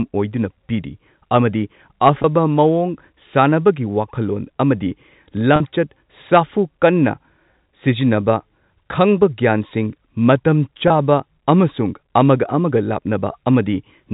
ꯑꯣꯏꯗꯨꯅ ꯄꯤꯔꯤ꯫ ꯑꯃꯗꯤ ꯑꯐꯕ ꯃꯑꯣꯡ, ꯁꯥꯟꯅꯕꯒꯤ ꯋꯥꯈꯜꯂꯣꯟ ꯑꯃꯗꯤ ꯂꯝꯆꯠ, ꯁꯥꯐꯨ ꯀꯟꯅ ꯁꯤꯖꯤꯟꯅꯕ, ꯈꯪꯕ ꯒ꯭ꯌꯥꯟꯁꯤꯡ ꯃꯇꯝ ꯆꯥꯕ ꯑꯃꯁꯨꯡ ꯑꯃꯒ ꯑꯃꯒ ꯂꯥꯞꯅꯕ ꯑꯃꯗꯤ